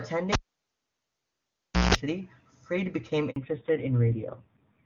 attending University, Freed became interested in radio.